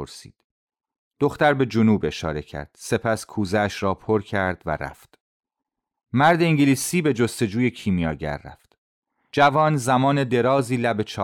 پرسید. دختر به جنوب اشاره کرد. سپس کوزش را پر کرد و رفت. مرد انگلیسی به جستجوی کیمیاگر رفت. جوان زمان درازی لب چاه